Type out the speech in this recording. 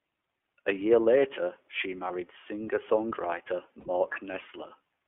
A year later, she married singer-songwriter Mark Nesler.